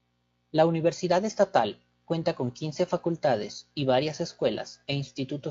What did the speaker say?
La universidad estatal cuenta con quince facultades y varias escuelas e institutos